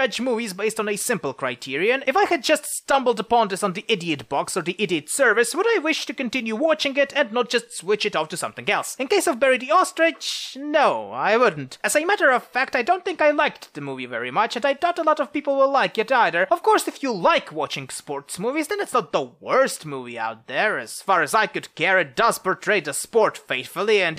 judge movies based on a simple criterion. If I had just stumbled upon this on the Idiot Box or the Idiot Service, would I wish to continue watching it and not just switch it off to something else? In case of Barry the Ostrich, no, I wouldn't. As a matter of fact, I don't think I liked the movie very much, and I don't not a lot of people will like it either. Of course, if you like watching sports movies, then it's not the worst movie out there. As far as I could care, it does portray the sport faithfully, and